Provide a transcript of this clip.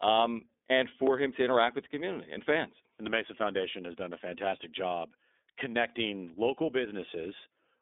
Um, and for him to interact with the community and fans. And the Mesa Foundation has done a fantastic job connecting local businesses